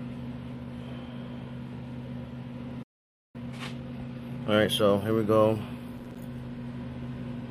Alright, so here we go.